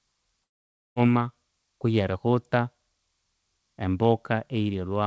soma kwehi erihuta emboka eyiryalhwamo.